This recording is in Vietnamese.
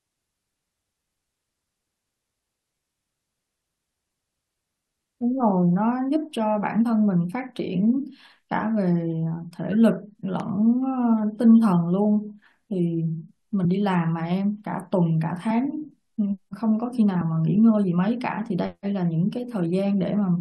Đúng rồi, nó giúp cho bản thân mình phát triển cả về ờ, thể lực lẫn ờ, tinh thần luôn. Thì mình đi làm mà em cả tuần cả tháng ừ, không có khi nào mà nghỉ ngơi gì mấy cả thì đây là những cái thời gian để mà